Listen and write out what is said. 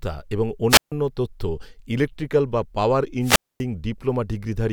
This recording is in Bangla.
এবং অন্যান্য তথ্যঃ ইলেকট্রিক্যাল বা পাওয়ার ডিপ্লোমা ডিগ্রিধারি